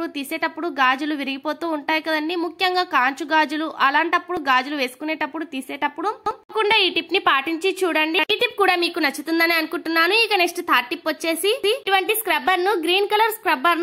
తీసేటప్పుడు గాజులు విరిగిపోతూ ఉంటాయి కదండి ముఖ్యంగా కాంచు గాజు గాజులు అలాంటప్పుడు గాజులు వేసుకునేటప్పుడు తీసేటప్పుడు తప్పకుండా ఈ టిప్ ని పాటించి చూడండి ఈ టిప్ కూడా మీకు నచ్చుతుందని అనుకుంటున్నాను ఇక నెక్స్ట్ థర్డ్ టిప్ వచ్చేసి ఇటువంటి స్క్రబ్బర్ ను గ్రీన్ కలర్ స్క్రబ్బర్